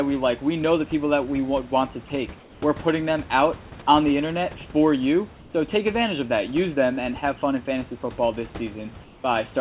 we like, we know the people that we want to take. We're putting them out on the internet for you. So take advantage of that, use them, and have fun in fantasy football this season by